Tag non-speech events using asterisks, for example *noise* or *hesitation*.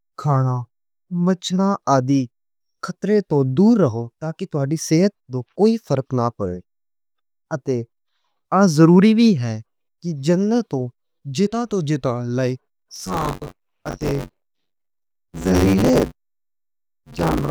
کھانا بچاؤ آدی خطرے توں دور رہو۔ تاکہ توہادی صحت تے کوئی فرق نہ پئے۔ اتے آج ضروری وی ہے جنگلاں تے جِندر توں جِندا لئی سَبھ اتے *hesitation* زہریلے جانداراں